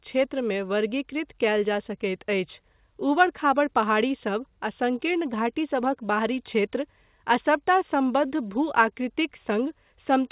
क्षेत्रमे वर्गीकृत कयल जा सकैत अछि, उबड़ खाबड़ पहाड़ीसब आ सङ्कीर्ण घाटीसभक बाहरी क्षेत्र, आ सबटा सम्बद्ध भू आकृतिक सङ्ग समतल